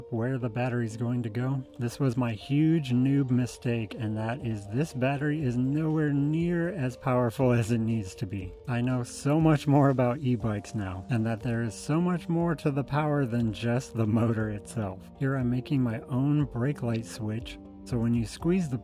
up where the battery is going to go, this was my huge noob mistake and that is this battery is nowhere near as powerful as it needs to be. I know so much more about e bikes now, and that there is so much more to the power than just the motor itself. Here I'm making my own brake light switch, so when you squeeze the